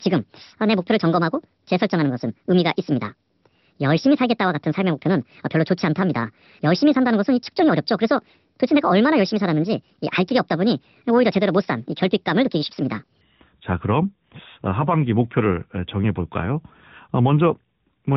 지금 어, 내 목표를 점검하고 재설정하는 것은 의미가 있습니다. 열심히 살겠다와 같은 삶의 목표는 어, 별로 좋지 않다 합니다. 열심히 산다는 것은 이 측정이 어렵죠. 그래서 도대체 내가 얼마나 열심히 살았는지 이 알 길이 없다 보니 오히려 제대로 못 산 이 결핍감을 느끼기 쉽습니다. 자, 그럼 하반기 목표를 정해 볼까요? 먼저 뭐